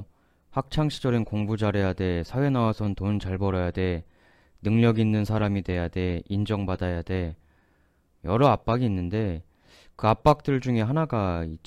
학창 시절엔 공부 잘해야 돼, 사회 나와선 돈 잘 벌어야 돼, 능력 있는 사람이 돼야 돼, 인정받아야 돼. 여러 압박이 있는데 그 압박들 중에 하나가